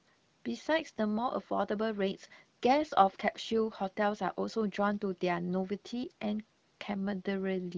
besides the more affordable rates guests of capsule hotels are also drawn to their novelty and camaraderie